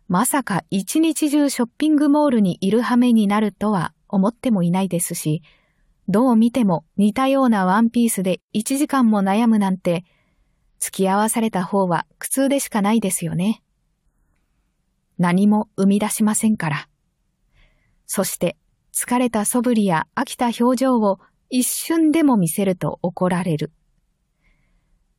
まさか一日中ショッピングモールにいる羽目になるとは思ってもいないですし、どう見ても似たようなワンピースで1時間も悩むなんて、付き合わされた方は苦痛でしかないですよね。何も生み出しませんから。そして、疲れた素振りや飽きた表情を一瞬でも見せると怒られる。